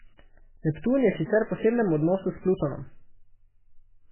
Neptun je sicer v posebnem odnosu s Plutonom.